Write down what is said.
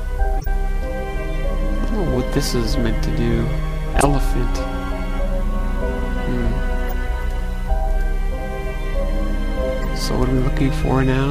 I don't know what this is meant to do. Elephant. Hmm. So what are we looking for now?